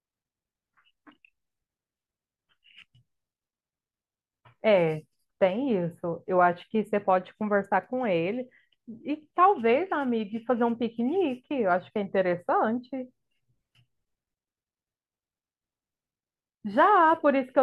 é, tem isso. Eu acho que você pode conversar com ele e talvez, amiga, e fazer um piquenique. Eu acho que é interessante. Já, por isso que eu